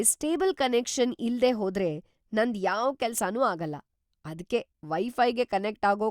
Stable connection ಇಲ್ದೇ ಹೋದ್ರೆ ನಂದ್‌ ಯಾವ್‌ ಕೆಲ್ಸನೂ ಆಗಲ್ಲ. ಅದ್ಕೇ ವೈ-ಫೈಗೆ ಕನೆಕ್ಟ್‌ ಆಗೋಕ್